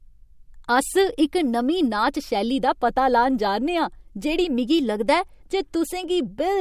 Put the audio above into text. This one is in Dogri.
अस इक नमीं नाच शैली दा पता लान जा 'रने आं जेह्ड़ी मिगी लगदा ऐ जे तुसें गी